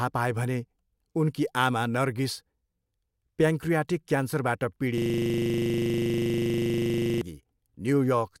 थाहा पाए भने उनकी आमा नरगिस प्यान्क्रियाटिक क्यान्सरबाट पीडित लागि न्युयोर्क